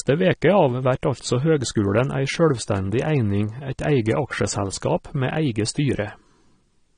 veke av vert altså høgskulen ei sjølvstendig eining, eit eige aksjeselskap med eige styre.